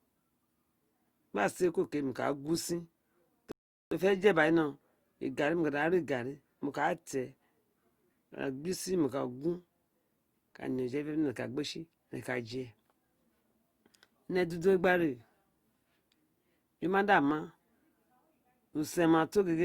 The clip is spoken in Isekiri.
ēē kuro ke mo ka gun usin tr o ma fē̱ jē eba nr no mo ka re gba rē igarri mo ka bi ẹ̄ẹ̄ mo ka gun usin mo ka gun mo ka niéè oje we mo bu mu tsl e̱n̄e̱ k je ē̱nẹ̄ dēdē gba re eje ma da ma usen ma to gēgē